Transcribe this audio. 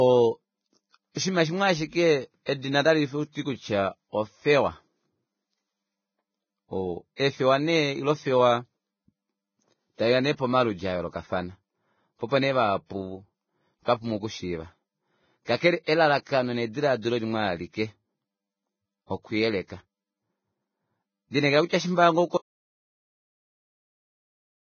oo oshinima shimwashike edina ngaashi taliti kutya ofewa eefewa nee ile ofewa otaiya nee pomaludi ayoolokafana poo opo nee vahapu twapumbwa okushiiva kakele elalakano nedilaadilo limwealike okuyeleka ndelineekela kutya shiimba ngoo